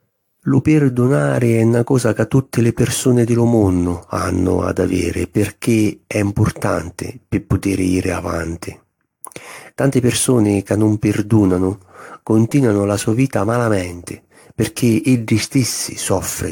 Lu pirdunari è na cosa ca tutti li pirsuni di lu munnu hannu ad aviri pirchì è mpurtanti pi putiri jiri avanti. Tanti pirsuni ca nun pirdùnanu contìnuanu la so vita malamenti pirchì iddi stissi sòffrinu